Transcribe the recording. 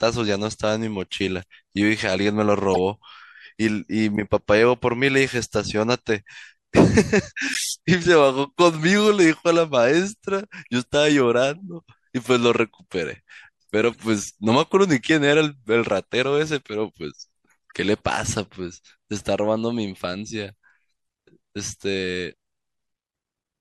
tazos ya no estaba en mi mochila. Y yo dije, alguien me lo robó. Y, l- y mi papá llegó por mí, y le dije, estacionate. Y se bajó conmigo, le dijo a la maestra. Yo estaba llorando y pues lo recuperé. Pero pues no me acuerdo ni quién era el, el ratero ese, pero pues, ¿qué le pasa? Pues se está robando mi infancia. Este,